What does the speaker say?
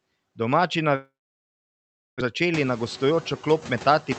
Domači začeli na gostujočo klop metati